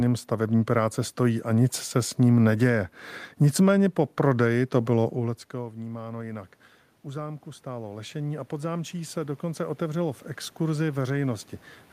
něm stavební práce stojí a nic se s ním neděje. Nicméně po prodeji to bylo u Leckého vnímáno jinak. U zámku stálo lešení a podzámčí se dokonce otevřelo v exkurzi veřejnosti.